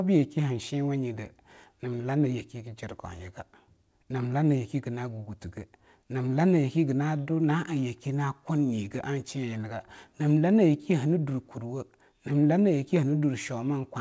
bu yake hanshenwanyide am laa na yake hagi jirgoyiga nam laa na yake hagina guguttigeh nam laa na yake hagina due naa yake na kunyigeh nam laa na yake hani durre kuri wo nam laa na yake hani done shoma ein